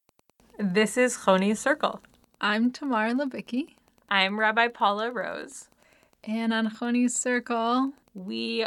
This is Choni's Circle. I'm Tamar Levicki. I'm Rabbi Paula Rose. And on Choni's Circle, we